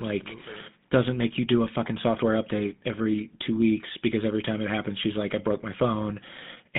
Absolutely. like doesn't make you do a fucking software update every two weeks because every time it happens, she's like, I broke my phone.